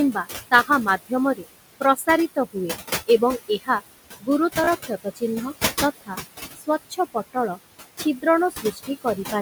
କିମ୍ବା ତାହା ମାଧ୍ୟମରେ ପ୍ରସାରିତ ହୁଏ ଏବଂ ଏହା ଗୁରୁତର କ୍ଷତଚିହ୍ନ ତଥା ସ୍ୱଚ୍ଛପଟ୍ଟଳ ଛିଦ୍ରଣ ସୃଷ୍ଟି କରିପାରେ